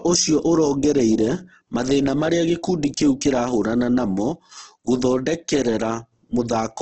ũcio ũrongoreirĩe Mathĩna marĩa gĩkundi kĩu kĩrahũrana namo gũthondekerera mũthako